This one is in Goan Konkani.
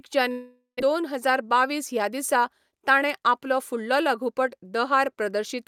जानेवारी दोन हजार बावीस ह्या दिसा ताणें आपलो फुडलो लघुपट दहार प्रदर्शीत